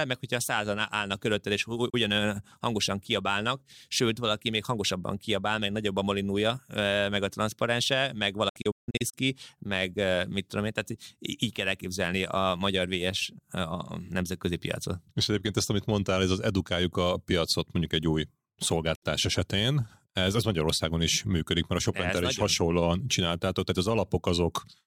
meg hogyha százan állnak körülötted, és ugyanolyan hangosan kiabálnak, sőt, valaki még hangosabban kiabál, meg nagyobb a molinúja, meg a transzparense, meg valaki jobban néz ki, meg mit tudom én, tehát így kell elképzelni a magyar VS a nemzetközi piacot. És egyébként ezt, amit mondtál, ez az edukáljuk a piacot mondjuk egy új szolgáltatás esetén, ez, ez Magyarországon is működik, mert a Shop is hasonlóan csináltátok, tehát az alapok azok